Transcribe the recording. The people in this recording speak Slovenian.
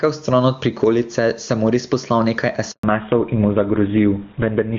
stran od prikolice, sem mu res poslal nekaj esemesov in mu zagrozil, vendar